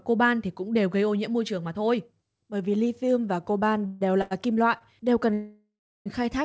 coban thì cũng đều gây ô nhiễm môi trường mà thôi. Bởi vì lithium và coban đều là kim loại, đều cần khai thác